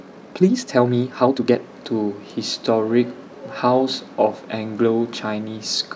Please Tell Me How to get to Historic House of Anglo Chinese School